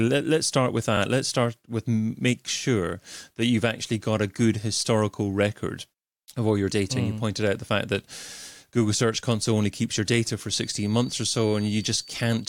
let, let's start with that. Let's start with make sure that you've actually got a good historical record of all your data. Mm. And you mm. pointed out the fact that Google Search Console only keeps your data for 16 months or so, and you just can't